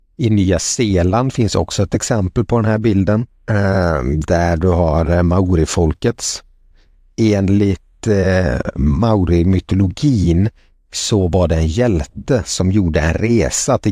I Nya Zeeland finns också ett exempel på den här bilden eh, där du har eh, maorifolkets. Enligt eh, maori så var det en hjälte som gjorde en resa till